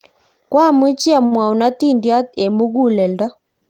koamuchi amwou atindiot eng' muguleldo